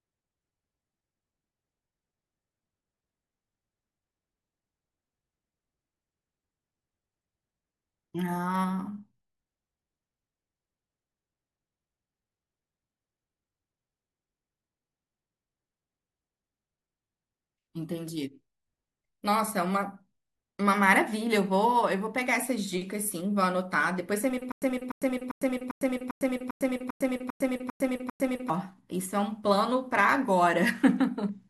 Ah, entendi. Nossa, é uma Uma maravilha, eu vou, eu vou pegar essas dicas sim, vou anotar. Depois você me melhor. Isso é um plano para agora.